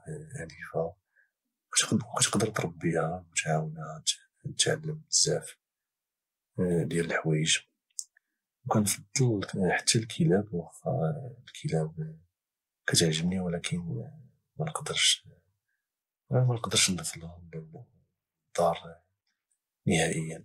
اليفه وكاتقدر تربيها وتعاونها تعلم بزاف ديال الحوايج وكنفضل حتى الكلاب وخا الكلاب كتعجبني ولكن منقدرش ندخلهم للدار نهائيا